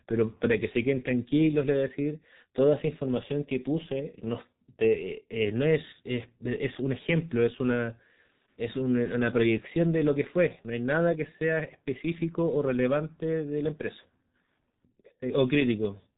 Pero para que se queden tranquilos, les voy a decir, toda esa información que puse no, es- te- eh, no es, es, es un ejemplo, es una, es un- una proyección de lo que fue. No hay nada que sea específico o relevante de la empresa eh, o crítico.